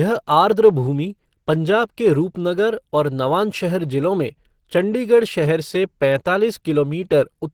यह आर्द्रभूमि पंजाब के रूपनगर और नवांशहर जिलों में चंडीगढ़ शहर से पैंतालीस किलोमीटर